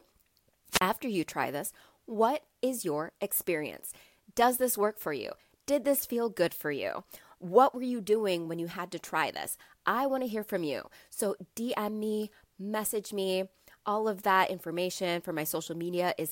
after you try this, what is your experience? Does this work for you? Did this feel good for you? What were you doing when you had to try this? I want to hear from you. So DM me, message me. All of that information for my social media is